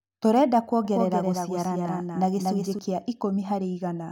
Tũrenda kũongerera gũciarana na gĩcunjĩ kĩa ĩkũmi harĩ igana.